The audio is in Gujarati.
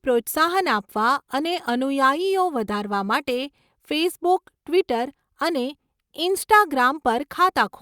પ્રોત્સાહન આપવા અને અનુયાયીઓ વધારવા માટે ફેસબુક, ટ્વિટર અને ઇન્સ્ટાગ્રામ પર ખાતા